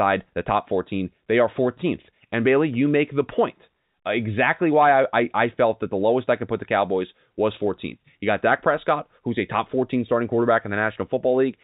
the top 14. They are 14th. And Bailey, you make the point exactly why I, I, I, felt that the lowest I could put the Cowboys was 14. You got Dak Prescott, who's a top 14 starting quarterback in the National Football League,